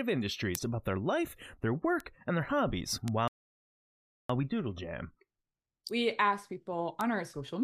industries about their life, their work, and their hobbies while we doodle jam. We ask people on our social